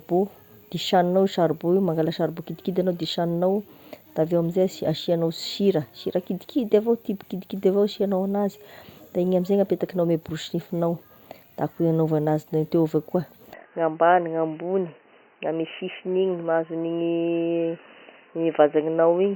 disaninao io saribô io mangala saribô kidikidy anao disaninao da avy eo amin'izay asi- asianao sira, sira kidikidy avao kidikidy kidikidy avao asianao anazy, de igny amin'izay gn'apetakinao ame borosy nifinao da koa gn'agnaovagna azy teo avao koa, gn'ambany gn'ambogny gn'ame sisiny igny, mahazo an'igny e vazagninao igny,